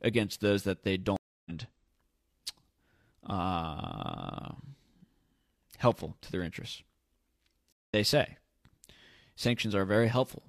against those that they don't find uh, helpful to their interests. they say sanctions are very helpful